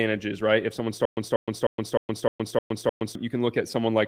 advantages, right? If someone starts you can look at someone like